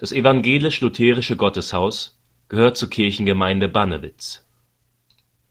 Das Evangelisch-lutherische Gotteshaus gehört zur Kirchgemeinde Bannewitz.